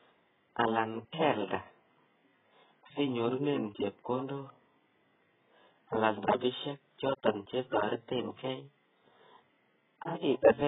alan kealda sinyorunen chepkondok alan rabishek choton chetoreteng'e ak itesen